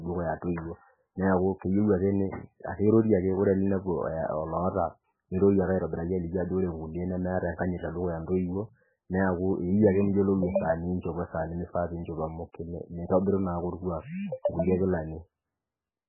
tedukuya ntoiwuo neakukeyiu ake ore pinepuo oloo oota niroroe ake ajoki ore nkulie nemeeta enkanyit tedukuya ntoiwuo neaku eyieu ake niyiolou esaa ninchop wesaa nifaa piinchop amu mitobiru naa orkuak nona kilani.